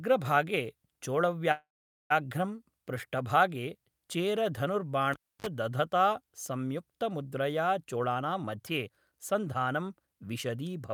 अग्रभागे चोळव्याघ्रं, पृष्ठभागे चेरधनुर्बाणं दधता संयुक्तमुद्रया चोळानां मध्ये सन्धानं विशदीभवति।